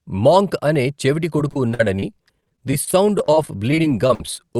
monk అనే చెవిటి కొడుకు ఉన్నాడని 'the sound of bleeding gums'